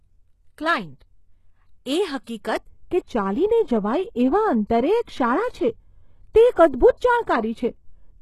Client "એ હકીકત કે ચાલીને જવાય એવા અંતરે એક શાળા છે, તે એક અદ્ભૂત જાણકારી છે.